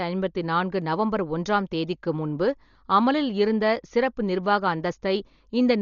ஐம்பத்தி நான்கு நவம்பர் ஒன்றாம் தேதிக்கு முன்பு அமலில் இருந்த சிறப்பு நிர்வாக அந்தஸ்தை இந்த